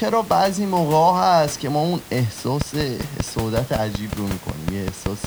چرا بعضی موقع هست که ما اون احساس حسادت عجیب رو میکنیم یه احساسیه